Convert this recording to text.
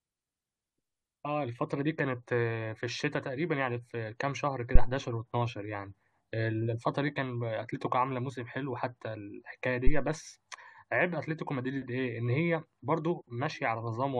اه الفترة دي كانت آه، في الشتاء تقريبا يعني في كام شهر كده 11 و12 يعني آه، الفترة دي كان اتلتيكو عاملة موسم حلو حتى الحكاية دي بس عيب اتلتيكو مدريد ايه ان هي برضو ماشية على نظام